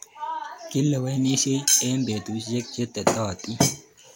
Kilewenisyei eng' petusyek che tetotin